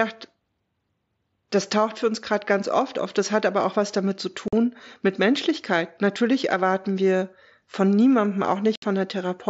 gedacht, das taucht für uns gerade ganz oft auf. Das hat aber auch was damit zu tun, mit Menschlichkeit. Natürlich erwarten wir von niemandem, auch nicht von der Therapeutin,